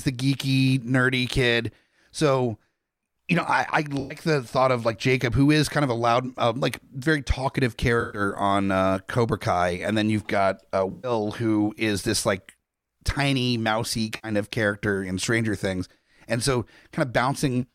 the geeky, nerdy kid. So, you know, I, I like the thought of like Jacob, who is kind of a loud, um, like very talkative character on uh, Cobra Kai, and then you've got uh, Will, who is this like tiny, mousy kind of character in Stranger Things, and so kind of bouncing